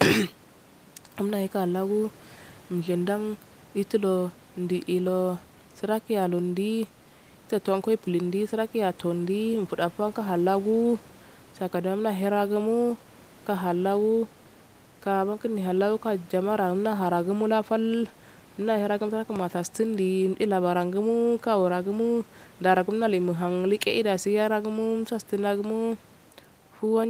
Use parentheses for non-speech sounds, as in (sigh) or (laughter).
muna kai halagu mji dan hifilo ndu yillo suraki alundi pulondi suraki attondi (unintelligible) fuda faka hallagu sakathemu ma mukdaher lagu muka hallagu ka abunkunne hallagu ka jamaraha nhil harayu mulnal ifalna her gumasta furdi illa baragumu wuka woragumu ndara gumnal lil muhan likkeyi dasi yaragumu muffa sumu fuwu wanyi